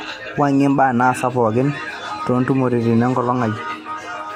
wuangie mbaa naasa pooki too ntumoriti tenkolong aai